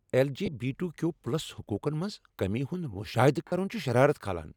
L. G. B. T. Q plus حقوقن منٛز کمی ہُند مشاہدٕ کرن چھ شرارت کھالان۔